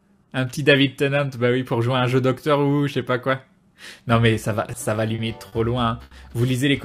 Un petit David Tennant, bah oui, pour jouer à un jeu Docteur ou je sais pas quoi. Non mais ça va, ça va limite trop loin. Hein. Vous lisez les